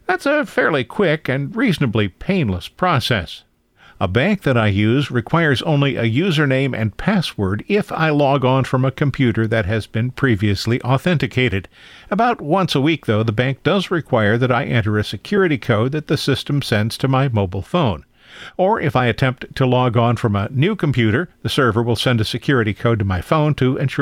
That's a fairly quick and reasonably painless process. A bank that I use requires only a username and password if I log on from a computer that has been previously authenticated. About once a week, though, the bank does require that I enter a security code that the system sends to my mobile phone. Or if I attempt to log on from a new computer, the server will send a security code to my phone to ensure